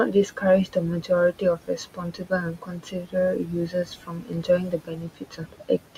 discourage the majority of responsible and considerate users from enjoying the benefits of active